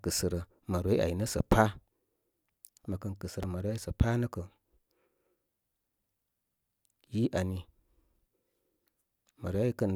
kɨ̀səŋ maroroi áy nə’ sa’`` pa’. Mə kən kɨsərə maroroi áy sə’ pa’ nə’ kó, yí ani, maroroì